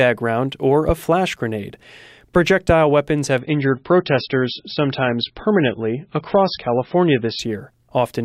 round, or a flash grenade. Projectile weapons have injured protesters, sometimes permanently, across California this year, often